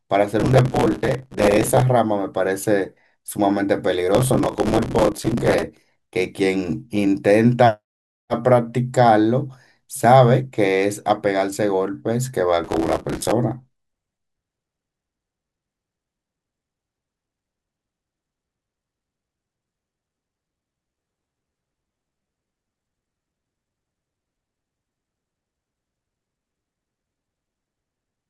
para hacer un deporte de esa rama me parece sumamente peligroso, no como el boxing, que, que quien intenta practicarlo sabe que es apegarse golpes que va con una persona.